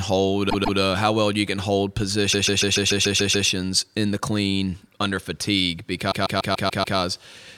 hold, uh, how well you can hold positions in the clean under fatigue, because